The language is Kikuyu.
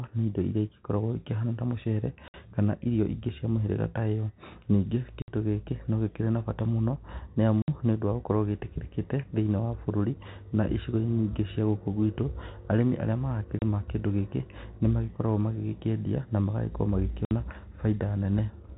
nĩ indo irĩa igĩkoragwo ikĩhana ta mũcere kana irio ingĩ cia mũhĩrĩga ta ũyũ. Ningĩ kĩndũ gĩkĩ no gĩkoragwo na bata mũno, nĩ amu, nĩ ũndũ wa gũkorwo gĩtikĩrĩkĩte thĩiniĩ wa bũrũri na icigo nyingĩ cia gũkũ gwitũ. Na arĩmi arĩa marakĩrĩma kĩndũ gĩkĩ, nĩ magĩkoragwo magĩgĩkĩendia na magagĩkorwo magĩkĩona bainda nene.